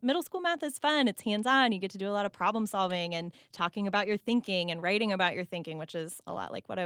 middle school math is fun. It's hands on. You get to do a lot of problem solving and talking about your thinking and writing about your thinking, which is a lot like what I